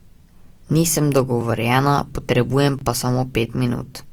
Nisem dogovorjena, potrebujem pa samo pet minut.